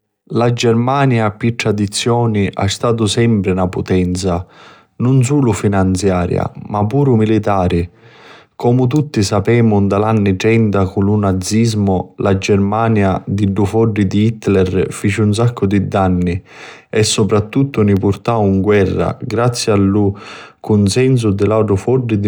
La Germania pi tradizioni ha' statu sempri na putenza nun sulu finanziaria ma puru militari. Comu tutti sapemu nta l'anni trenta, cu lu Nazismu, la Germania di ddu foddi di Hitler fici un saccu di danni e soprattuttu ni purtau 'n guerra grazi a lu cunsensu di l'autru foddi di